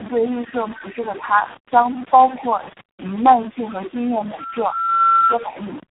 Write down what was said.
对入射辐射的它将包括弥漫性和镜面反射辐射反映。